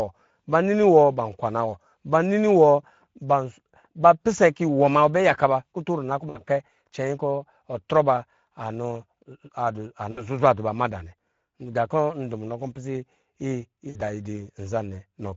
wɔ ba nini wɔ ban kwan a wɔ ban nini wɔ ban pisɛ kɔ iwɔ ma bɛ yak a ba kutu rina cɛnyin kɔ ɔtrɔ ba anɔ zuzwa duba mada. naa kɔ ndu muno kɔ ndu pisɛ ida duyi nɔ